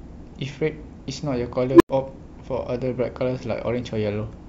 if red is not your colour opt for other bright colours like orange or yellow